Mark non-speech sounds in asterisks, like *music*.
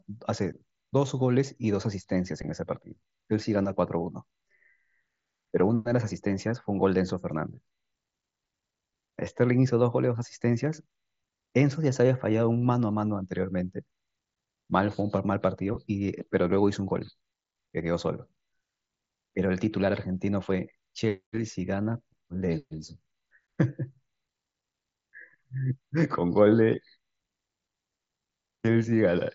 hace dos goles y dos asistencias en ese partido. Chelsea gana 4-1, pero una de las asistencias fue un gol de Enzo Fernández. Sterling hizo dos goles, dos asistencias. Enzo ya se había fallado un mano a mano anteriormente mal, fue un par- mal partido, y, pero luego hizo un gol, que quedó solo. Pero el titular argentino fue Chelsea gana con gol de Enzo. *laughs* Con gol de Chelsea gana.